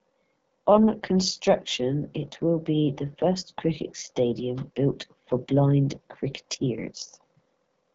On construction it will be the first Cricket stadium built for Blind Cricketers.